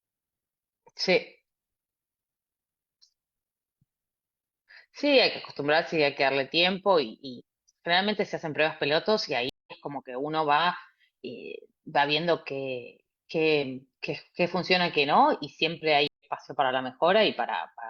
sí. Sí, hay que acostumbrarse y hay que darle tiempo y, y generalmente se hacen pruebas pilotos y ahí es como que uno va, eh, va viendo qué qué qué- qué funciona y qué no y siempre hay espacio para la mejora y para, para,